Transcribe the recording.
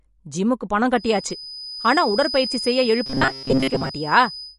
ஜிம்முக்கு பணம் கட்டியாச்சு, ஆனா உடற்பயிற்சி செய்ய எழுப்புனா எந்திரிக்க மாட்டியா?